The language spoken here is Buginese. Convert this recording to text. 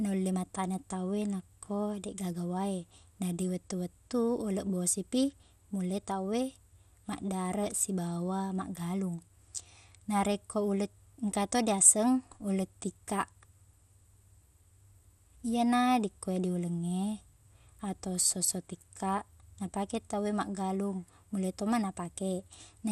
nulle mattaneng tau e nakko deqgaga wae. Na di wettu-wettu uleng bosipi naulle tau e maddareq sibawa maggalung. Narekko uleng- engka to diaseng uleng tikkaq. Iyena dikkue diuleng e ato essosso tikkaq, napake tau e maggalung, nulle to ma napake,